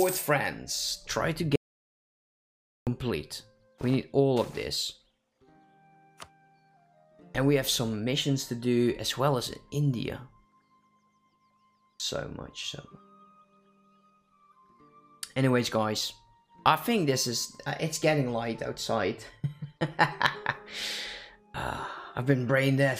with France. Try to get complete. We need all of this. And we have some missions to do as well as in India. So much so. Anyways, guys, I think this is... Uh, it's getting light outside. uh, I've been brain dead